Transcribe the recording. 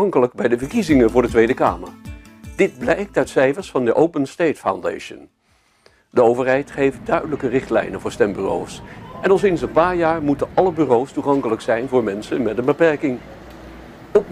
toegankelijk bij de verkiezingen voor de Tweede Kamer. Dit blijkt uit cijfers van de Open State Foundation. De overheid geeft duidelijke richtlijnen voor stembureaus. En al sinds een paar jaar moeten alle bureaus toegankelijk zijn voor mensen met een beperking. Op